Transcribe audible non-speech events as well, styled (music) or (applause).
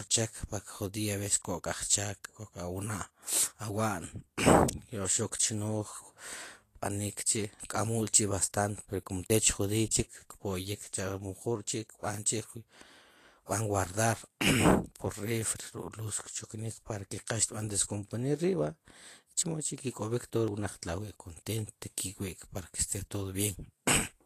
chek para ju día a veces kok ajchaj ko awna', awa'n, (noise) ktoqxok chnooj, kb'anik chi', kk'amul chi' bastante ri kum tech ju día chik kpoyik cha' mejor chi' kb'anchi', kb'an guardar (noise) pr refri, ruk' luz kchuknik para que qal xb'an descomponer rib' va chemok'chi kkóbik todo wnaq tla' wi' contento ki' wi'k para que este todo bien (noise)